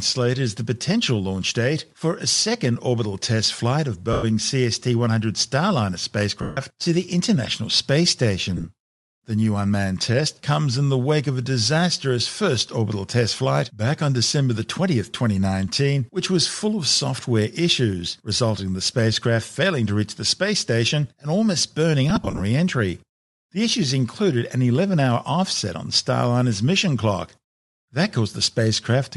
slated as the potential launch date for a second orbital test flight of Boeing CST 100 Starliner spacecraft to the International Space Station. The new unmanned test comes in the wake of a disastrous first orbital test flight back on December the 20th, 2019, which was full of software issues, resulting in the spacecraft failing to reach the space station and almost burning up on re-entry. The issues included an 11 hour offset on Starliner's mission clock, that caused the spacecraft to